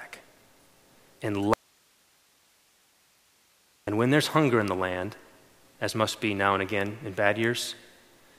and And when there's hunger in the land, as must be now and again in bad years,